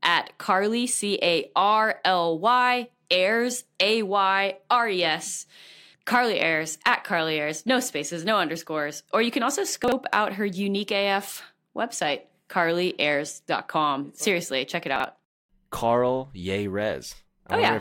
at Carly, C A R L Y, Ayres, A Y R E S. Carly Ayres, at Carly Ayres, no spaces, no underscores. Or you can also scope out her unique AF website, carlyayres.com. Seriously, check it out. Carl Yay I oh, wonder yeah. if